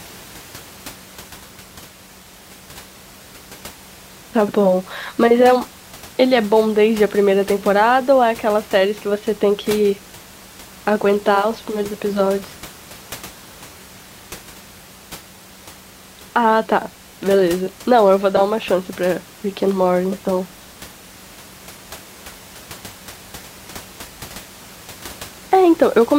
Tá bom. Mas é, um- ele é bom desde a primeira temporada ou é aquelas séries que você tem que aguentar os primeiros episódios? Ah, tá. Beleza. Não, eu vou dar uma chance pra Rick and Morty, então. É, então, eu